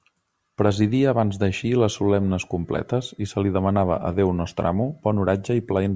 Presidia abans d'eixir les solemnes completes, i se li demanava a Déu Nostramo bon oratge i plaents